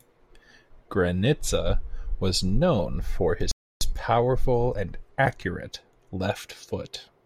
Granitza was known for his powerful and accurate left foot.